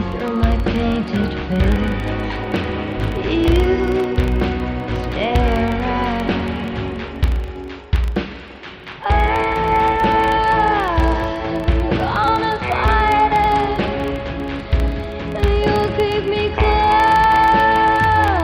painted face